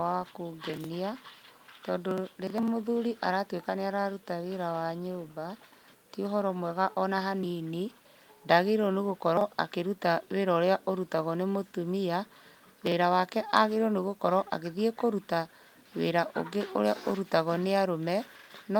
wa kũngenia, tondũ rĩrĩa mũthuri aratuĩka nĩararuta wĩra wa nyũmba, ti ũhoro mwega ona hanini. Ndagĩrĩirwo nĩ gũkorwo akĩruta wĩra ũrĩa ũrutagwo nĩ mũtumia. Wĩra wake agĩrĩirwo nĩ gũkorwo agĩthiĩ kũruta wĩra ũngĩ ũrĩa ũrutagwo nĩ arũme, no